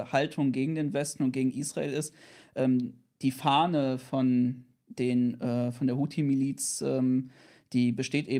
Haltung gegen den Westen und gegen Israel ist, ähm, die Fahne von, den, äh, von der Houthi-Miliz, ähm, die besteht eben